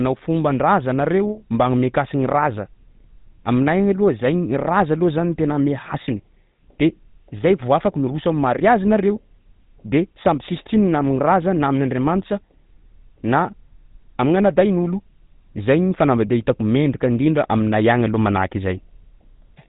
manao fomban-draza nareo mba hagnomen-kasin'ny raza, aminay agny aloha zay ny raza aloha zany tena ame hasiny de zay vao afaka miroso am'mariazy nareo de samby tsisy tsiny na am'raza na amin'Andriamanitsa na amin'gn' anadahin'olo, zay ny fanambadia hitako mendrika indrindra aminay agny aloha manahik'izay.